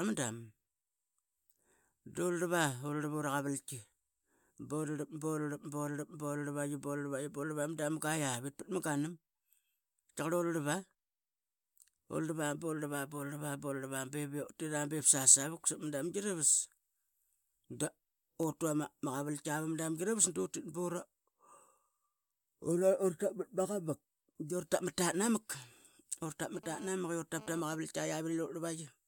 pat ma ganamgi di ararlap ama slang prama dam dur rarlap a urarlap ura qavaltki bu rarlap bu rarlap bu rarlavaiyi bu rarlavaiyi bu rarlap ama damga iavit pat ma ganam. Tkiaqarl ura rarlava bu rarlava bu rarlava bu rarlava bu rarlava bu tira bep savuq sava ma domgi ravas da utua ma qavalkia pa ma damgi ravas. Du tit bu ra ura tampat maqamak ura tapmat tatnamak ura tap ma qavaltkia iavit I lira urarlavaiyi.